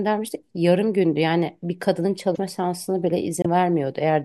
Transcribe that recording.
göndermiştik. Yarım gündü. Yani bir kadının çalışma şansını bile izin vermiyordu. Eğer